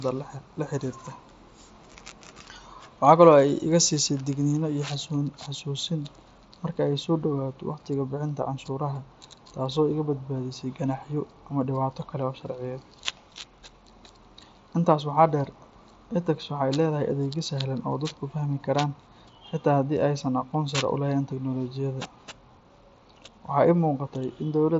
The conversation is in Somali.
la xiriirta. Waxaa kale oo ay iga siisay digniinno iyo xasuusin marka ay soo dhowaato waqtiga bixinta canshuuraha taasoo iga badbaadisay ganaaxyo ama dhibaato kale oo sharciyeed. Intaas waxaa dheer, itax waxay leedahay adeegyo sahlan oo dadku fahmi karaan xitaa haddii aysan aqoon sare u lahayn tiknoolajiyada. Waxaa ii muuqatay in dawladda